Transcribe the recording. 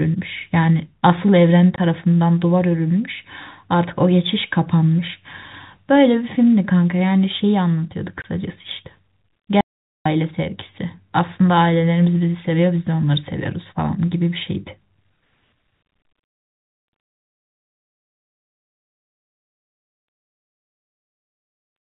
örülmüş. Yani asıl evren tarafından duvar örülmüş. Artık o geçiş kapanmış. Böyle bir filmdi kanka. Yani şeyi anlatıyordu kısacası işte. aile sevgisi. Aslında ailelerimiz bizi seviyor, biz de onları seviyoruz falan gibi bir şeydi.